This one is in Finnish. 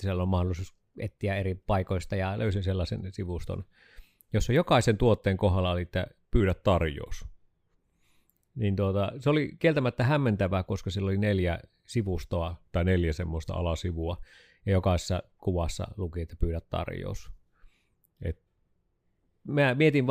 siellä on mahdollisuus etsiä eri paikoista ja löysin sellaisen sivuston, jossa jokaisen tuotteen kohdalla oli, että pyydä tarjous. Niin tuota, se oli kieltämättä hämmentävää, koska sillä oli neljä sivustoa tai neljä semmoista alasivua ja jokaisessa kuvassa luki, että pyydä tarjous mä mietin